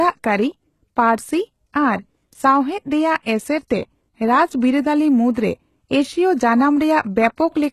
ᱠᱟᱹᱨᱤ, ᱯᱟᱹᱨᱥᱤ ᱟᱨ ᱥᱟᱸᱣᱦᱮᱛ ᱨᱮᱭᱟᱜ ᱮᱥᱮᱨᱛᱮ ᱨᱟᱡᱽ ᱵᱤᱨᱟᱹᱫᱟᱹᱞᱤ ᱢᱩᱫᱨᱮ ᱮᱥᱤᱭ ᱡᱟᱱᱟᱢ ᱨᱮᱭᱟᱜ ᱵᱮᱯᱚᱠ